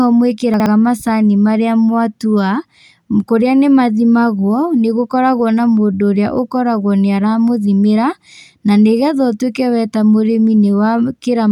mwĩkĩraga macani marĩa mwatua kũrĩa nĩ mathimagwo. Nĩ gũkoragwo na mũndũ ũrĩa ũkoragwo nĩ aramũthimĩra, na nĩgetha ũtuĩke we ta mũrĩmi nĩ wekĩra